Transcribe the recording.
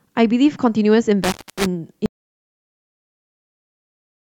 I believe continuous investment in